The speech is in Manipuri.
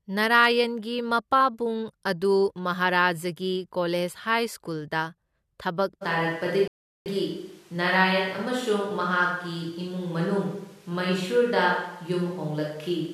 ꯅꯥꯔꯥꯌꯟꯒꯤ ꯃꯄꯥꯕꯨꯡ ꯑꯗꯨ ꯃꯍꯥꯔꯥꯖꯥꯒꯤ ꯀꯣꯂꯦꯖ ꯍꯥꯏ ꯁ꯭ꯀꯨꯜꯗ ꯊꯕꯛ ꯇꯥꯔꯛꯄꯗꯒꯤ ꯅꯥꯔꯥꯌꯟ ꯑꯃꯁꯨꯡ ꯃꯍꯥꯛꯀꯤ ꯏꯃꯨꯡ ꯃꯅꯨꯡ ꯃꯥꯩꯁꯨꯔꯗ ꯌꯨꯝ ꯍꯣꯡꯂꯛꯈꯤ꯫